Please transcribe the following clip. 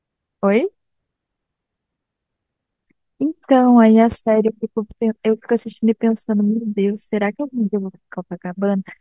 oi? Então, aí a série eu fico, pen- eu fico assistindo e pensando, meu Deus, será que algum dia eu vou pra Copacabana?